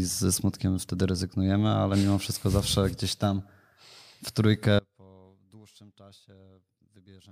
ze smutkiem wtedy rezygnujemy, ale mimo wszystko zawsze gdzieś tam w trójkę